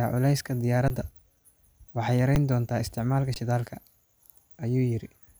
culeyska diyaaradda waxay yareyn doontaa isticmaalka shidaalka", ayuu yiri.